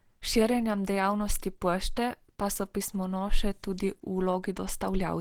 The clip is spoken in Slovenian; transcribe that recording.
S širjenjem dejavnosti Pošte pa so pismonoše tudi v vlogi dostavljalcev.